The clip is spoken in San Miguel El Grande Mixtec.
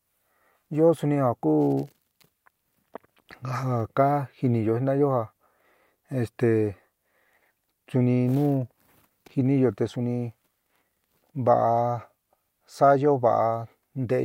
ɨó suni ja ku ja ka jiniyó jina'ayo ja este suni nu jiniyó te suni va'a sa'ayo vaa ntéeyo